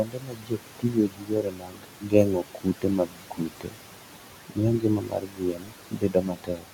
Kuonde ma ji ok tiye gi yore mag geng'o kute mag kute, miyo ngima mar gwen bedo matek.